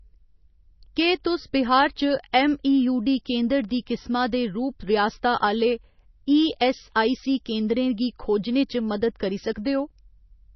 केह् तुस बिहार च ऐम्मईयूडी केंदर दी किसमा दे रूप रियासता आह्‌‌‌ले ईऐस्सआईसी केंदरें गी खोजने च मदद करी सकदे ओ?